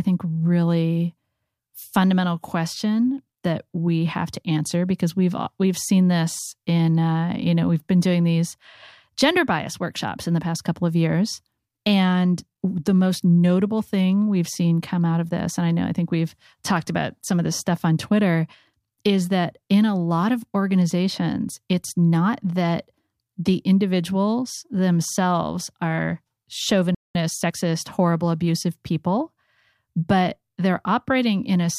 think, really fundamental question that we have to answer because we've we've seen this in uh, you know we've been doing these gender bias workshops in the past couple of years and the most notable thing we've seen come out of this and I know I think we've talked about some of this stuff on Twitter is that in a lot of organizations it's not that the individuals themselves are chauvinist, sexist, horrible, abusive people, but they're operating in a